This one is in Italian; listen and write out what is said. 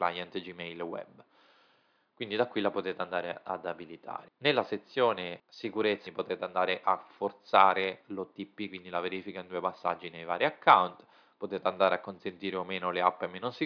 client Gmail web quindi da qui la potete andare ad abilitare. Nella sezione sicurezza potete andare a forzare l'OTP, quindi la verifica in due passaggi nei vari account, potete andare a consentire o meno le app meno